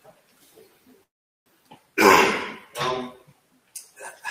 um,